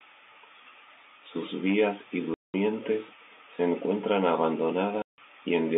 Sus vías y durmientes se encuentran abandonadas y en